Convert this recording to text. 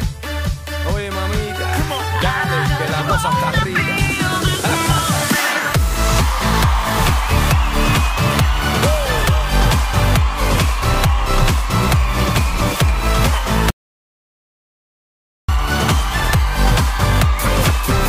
Oye, mamita, dale, que la cosa está